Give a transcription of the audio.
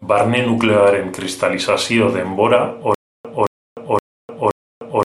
Barne nukleoaren kristalizazio denbora